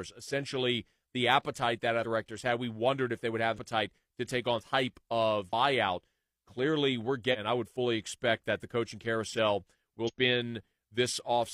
Essentially, the appetite that directors had, we wondered if they would have appetite to take on type of, buyout. Clearly, we're getting and I would fully expect that the coaching carousel will spin this offseason,